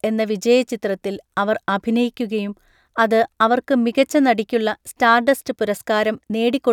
എന്ന വിജയചിത്രത്തിൽ അവർ അഭിനയിക്കുകയും അത് അവര്‍ക്ക് മികച്ച നടിക്കുള്ള സ്റ്റാർഡസ്റ്റ് പുരസ്കാരം